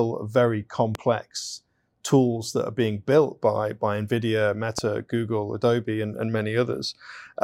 a very complex tools that are being built by by Nvidia, Meta, Google, Adobe, and, and many others.